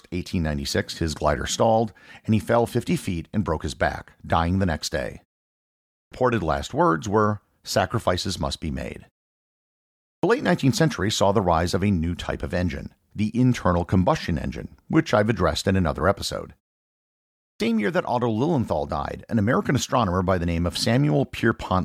1896, his glider stalled and he fell 50 feet and broke his back, dying the next day. reported last words were sacrifices must be made. late 19th century saw the rise of a new type of engine, the internal combustion engine, which I've addressed in another episode. same year that Otto Lilienthal died, an American astronomer by the name of Samuel Pierpont